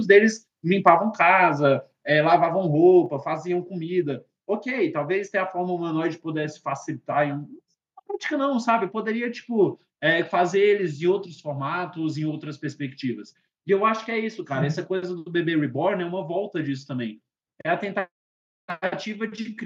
deles limpavam casa, é, lavavam roupa, faziam comida. Ok, talvez ter a forma humanoide pudesse facilitar. Em... um, Na prática, não, sabe? Poderia, tipo, é, fazer eles em outros formatos, em outras perspectivas. E eu acho que é isso, cara. Essa coisa do bebê reborn é uma volta disso também. É a tentativa de